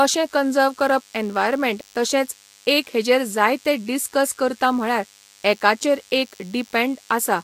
कशें कनजर्व करप एन्वाइरन्मन्ट तशेंच एक हेजेर जायते डिस्कस करता म्हळ्यार एकाचेर एक डिपेन्ड आसा